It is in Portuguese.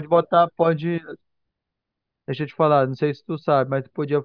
botar, pode. Deixa eu te falar, não sei se tu sabe, mas tu podia